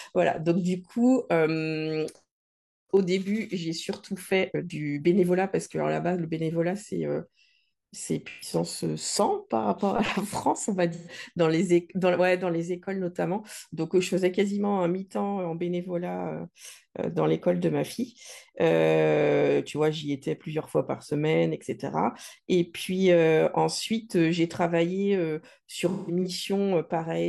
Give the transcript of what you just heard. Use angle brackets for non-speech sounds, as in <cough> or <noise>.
Voilà, donc du coup, euh, au début, j'ai surtout fait euh, du bénévolat, parce que alors, là-bas, le bénévolat, c'est euh, c'est puissance euh, 100 par rapport à la <laughs> France, on va dire, dans les, é- dans, ouais, dans les écoles notamment. Donc, euh, je faisais quasiment un mi-temps en bénévolat euh, euh, dans l'école de ma fille. Euh, tu vois, j'y étais plusieurs fois par semaine, etc. Et puis euh, ensuite, euh, j'ai travaillé euh, sur des missions, euh, pareil,